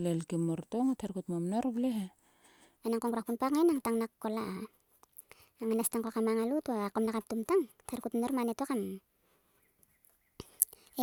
elelkim mor to ngot kut momnor vle he. Enangko ngruak punpa kungai nang tang nak kol a ngnes tang ko ekam a ngalout. O a kom naka ptum tang. Ther kut mnor ma nieto kam